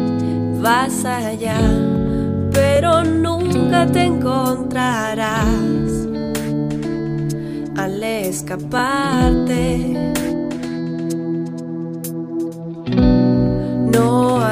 vas allá, pero nunca te encontrarás al escaparte.